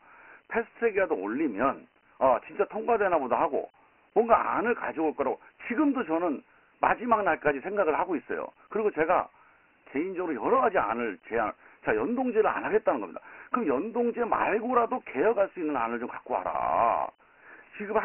패스트트랙이라도 올리면 어, 진짜 통과되나 보다 하고 뭔가 안을 가져올 거라고 지금도 저는 마지막 날까지 생각을 하고 있어요. 그리고 제가 개인적으로 여러 가지 안을 제안, 자, 연동제를 안 하겠다는 겁니다. 그럼 연동제 말고라도 개혁할 수 있는 안을 좀 갖고 와라. 지금